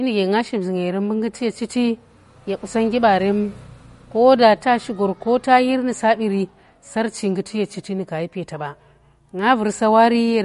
nu ge nga shim zu nga shim zu nga yerem mbu nguti ye chiti qusonnggi baarem ko da tashi gor ko ta yir nu sabiri, sarchi ngutiye chiti nu ka yi peeta ba, nga vur sarchi